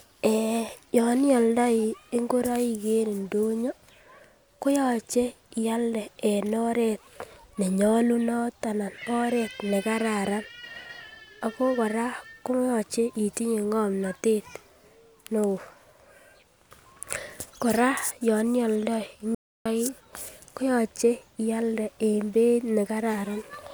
Eh yon ioldoi ingoroik en indonyo koyoche ialde en oret nenyolunot ana oret nekararan ako koraa koyoche itinye ngomnotet neo ,koraa yon ioldoi ingoroik koyoche ialde en beit nekararan